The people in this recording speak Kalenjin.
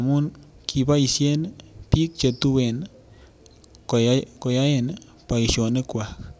amun kiboishen biik chetuen koyoen boishonik kwach